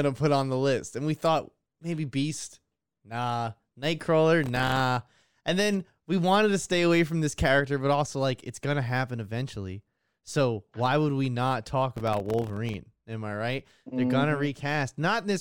gonna put on the list? And we thought maybe Beast, nah. Nightcrawler, nah. And then we wanted to stay away from this character, but also like it's gonna happen eventually. So why would we not talk about Wolverine? Am I right? They're gonna mm-hmm. recast, not in this